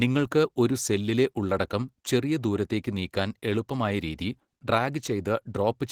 നിങ്ങൾക്ക് ഒരു സെല്ലിലെ ഉള്ളടക്കം ചെറിയ ദൂരത്തേക്ക് നീക്കാൻ എളുപ്പമായ രീതി ഡ്രാഗ് ചെയ്ത് ഡ്രോപ്